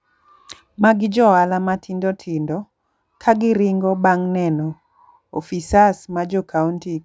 Magi jo ohala matindo tindo ka giringo bang' neno ofisas ma jo kaunti